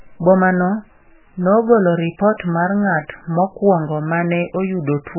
Boma no nogolo ripot mar ng’at mokwongo ma ne oyudo